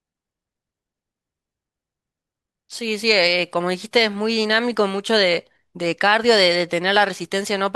Sí, sí, eh, eh, como dijiste, es muy dinámico, mucho de, de cardio, de, de tener la resistencia, ¿no?